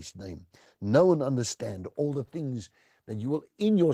name, know and understand all the things that you will, in your